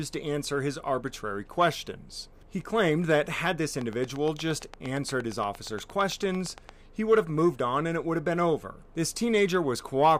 to answer his arbitrary questions. He claimed that had this individual just answered his officers' questions, he would have moved on and it would have been over. This teenager was cooperative,